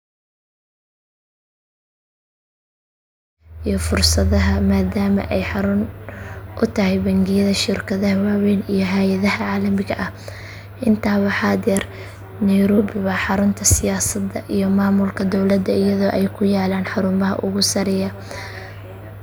waxaa sidoo kale loo yaqaanaa magaalada ganacsiga iyo fursadaha maadaama ay xarun u tahay bangiyada, shirkadaha waaweyn iyo hay’adaha caalamiga ah. Intaa waxaa dheer nairobi waa xarunta siyaasadda iyo maamulka dowladda iyadoo ay ku yaallaan xarumaha ugu sarreeya